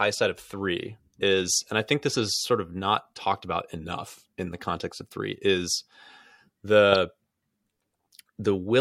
side of three is, and I think this is sort of not talked about enough in the context of three is the the